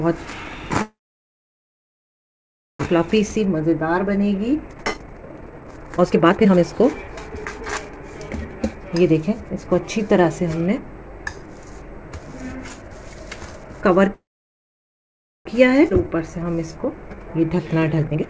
बहुत फ्लफ़ी सी मज़ेदार बनेगी और उसके बाद फिर हम इसको ये देखें इसको अच्छी तरह से हमने कवर किया है ऊपर से हम इसको ये ढकना ढक धक देंगे